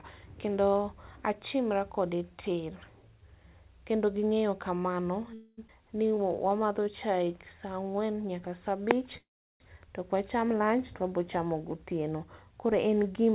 kendo achimra kode tir. Kendo ging'eyo kamano, ni wamadho chae saa ang'wen nayaka saa abich, tokwacham lunch to wabochamo gotieno. Koro en gima